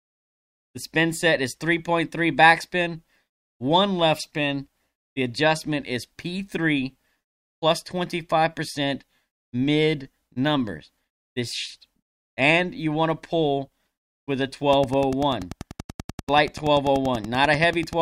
The spin set is 3.3 backspin, 1 left spin. The adjustment is P3 plus 25% mid numbers. This and you want to pull with a 1201. Light 1201. Not a heavy